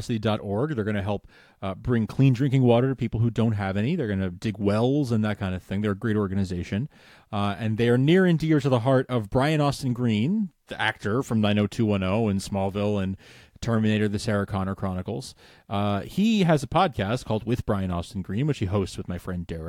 generosity.org. They're going to help uh, bring clean drinking water to people who don't have any. They're going to dig wells and that kind of thing. They're a great organization, uh, and they are near and dear to the heart of Brian Austin Green, the actor from 90210 and Smallville and Terminator, the Sarah Connor Chronicles. Uh, he has a podcast called With Brian Austin Green, which he hosts with my friend Derek.